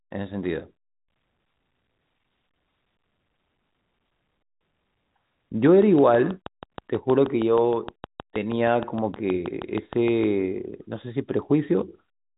en ese sentido. Yo era igual, te juro que yo tenía como que ese, no sé si prejuicio,